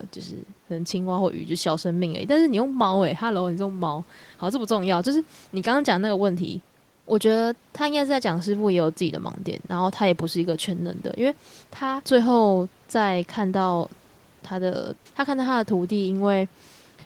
就是可能青蛙或鱼就小生命而已。但是你用猫诶 h e l l o 你用猫，好，这不重要。就是你刚刚讲那个问题，我觉得他应该是在讲师傅也有自己的盲点，然后他也不是一个全能的，因为他最后在看到他的，他看到他的徒弟因为